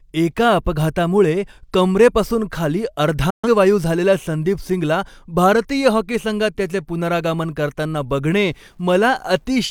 एका अपघातामुळे कंबरेपासून खाली अर्धांगवायू झालेल्या संदीप सिंगला भारतीय हॉकी संघात त्याचे पुनरागमन करताना बघणे मला अतिशय